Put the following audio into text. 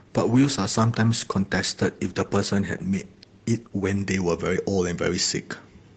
but wills are sometimes contested if the person had made it when they were very old and very sick